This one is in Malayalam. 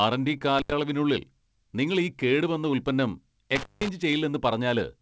വാറന്റി കാലയളവിനുള്ളിൽ നിങ്ങൾ ഈ കേടുവന്ന ഉൽപ്പന്നം ചെയ്യില്ലെന്ന് പറഞ്ഞാല്